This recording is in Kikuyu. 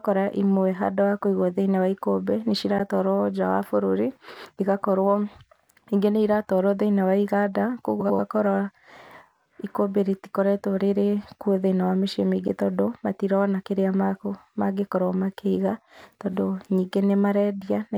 ũgakora imwe handũ ha kũigwo thĩinĩ wa ikũmbĩ nĩiratwarwo nja ya bũrũri igakorwo, ingĩ nĩiratwarwo thĩinĩ wa iganda koguo ũgakora ikũmbĩ rĩtikoretwo kuo thĩinĩ wa mĩciĩ mĩingĩ tondũ matirona kĩrĩa mangĩkorwo makĩiga. Tondũ nyingĩ nĩ marendia na